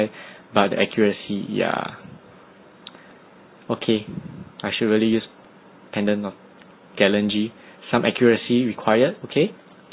but the accuracy, yeah. Okay, I should really use Pendant of Galenji. Some accuracy required, okay?